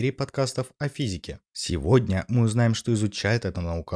подкастов о физике. Сегодня мы узнаем, что изучает эта наука,